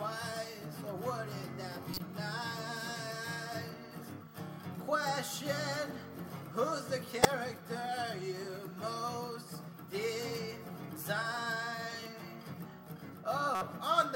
twice? Or wouldn't that be nice? Question Who's the character you most design? Oh, on the